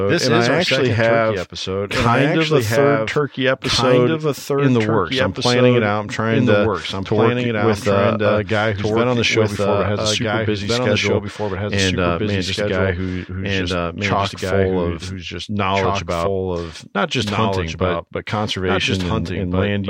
this is our second turkey episode, and I actually have kind of a third turkey episode in the works. I'm planning it out. I'm trying to to work with a, a guy who's been on the show before, but has a super busy schedule, and uh, man, just a guy who who's just chock full of knowledge about not just hunting, but